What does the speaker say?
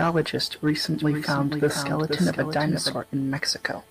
Archaeologists recently found the skeleton of a dinosaur in Mexico.